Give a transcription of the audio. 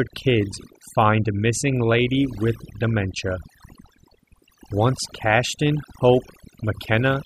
kids find missing lady with dementia. Once Cashton, Hope, McKenna,